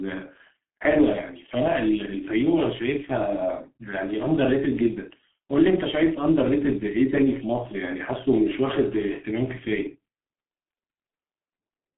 حلوه يعني فلا ال- الفيوم انا شايفها يعني اندر ريتد جدا قول لي انت شايف اندر ريتد ايه تاني في مصر يعني حاسه مش واخد اهتمام كفايه